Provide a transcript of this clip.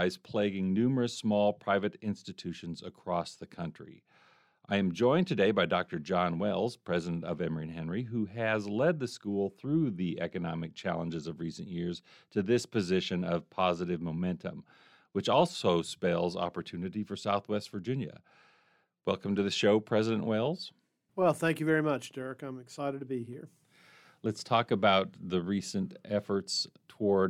plaguing numerous small private institutions across the country. I am joined today by Dr. John Wells, president of Emory and Henry, who has led the school through the economic challenges of recent years to this position of positive momentum, which also spells opportunity for Southwest Virginia. Welcome to the show, President Wells. Well, thank you very much, Derek. I'm excited to be here. Let's talk about the recent efforts toward